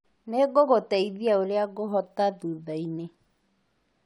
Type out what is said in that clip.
Nĩngũgũteĩthĩa ũria ngũhota thũthaĩnĩ.